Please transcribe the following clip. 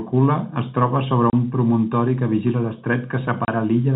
Korčula es troba sobre un promontori que vigila l'estret que separa l'illa